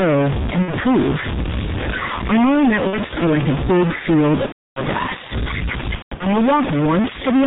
grow, and improve. Our neural networks are like a big field of grass. When you walk once to the